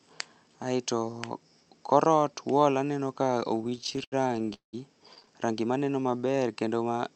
aeto, kor ot ,wall aneno ka owich rangi, rangi maneno maber kendo